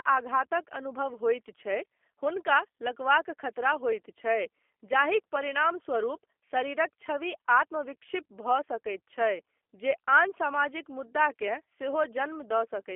आघातक अनुभव होइत छै हुनका लकवाक खतरा होइत छै जाहिक परिणामस्वरूप शरीरक छवि आत्म विक्षिप्त भऽ सकैत छै जे आन सामाजिक मुद्दाकेँ सेहो जन्म दऽ सकैत